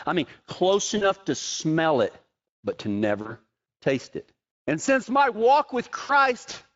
I mean, close enough to smell it, but to never taste it. And since my walk with Christ